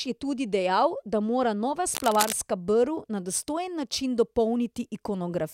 je tudi dejal, da mora nova splavarska brv na dostojen način dopolniti ikonografijo